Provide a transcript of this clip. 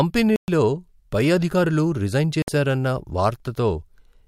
కంపెనీలో పై అధికారులు రిజైన్ చేసారన్న వార్తతో